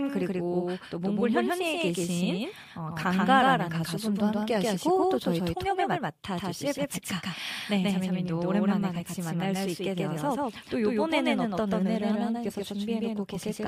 그리고 또 몽골 현지에 계신 어, 강가라는 가수분도 함께 하시고 또 저희 통역을 맡맡 주실 바츠카 네 자매님도 오랜만에 같이 만날 수 있게 되어서 또 요번에는 어떤 은혜를 하나님께서 준비해 놓고